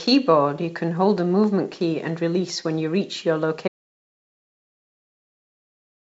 keyboard you can hold a movement key and release when you reach your location.